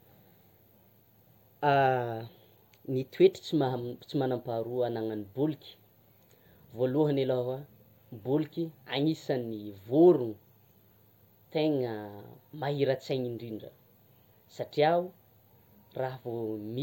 Ny toetry tsy manam-paharoa ananan'ny boloky, voalohany aloha, boloky anisan'ny vôrono tegna mahiran-tsainy indrindra, satriao raha vao